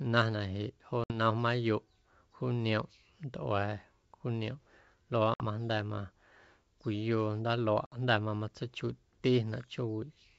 nnaⁿnaꞌ jeꞌ joo nnom mayoꞌ juniomꞌ nntꞌua̱a̱ juniomꞌ luaaꞌ majnda̱ ma cwiyoo ndaaluaꞌ jnda̱ mamatseichuiiꞌtinaꞌ choowiꞌ